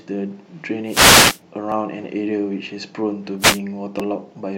the drainage around an area which is prone to being waterlogged by